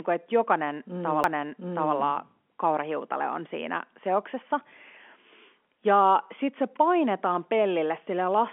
kuin, että jokainen mm. tavallaan kaurahiutale on siinä seoksessa. Ja sitten se painetaan pellille sillä